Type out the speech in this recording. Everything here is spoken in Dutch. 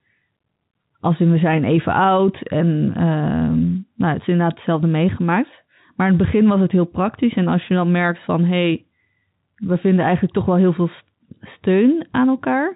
als we zijn even oud. En ehm, nou, het is inderdaad hetzelfde meegemaakt. Maar in het begin was het heel praktisch. En als je dan merkt van, hé, hey, we vinden eigenlijk toch wel heel veel steun aan elkaar.